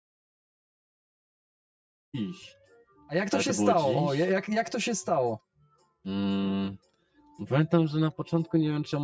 dziś. A jak to Ale się to stało? O, jak, jak to się stało? Mm, no pamiętam, że na początku nie wiem czemu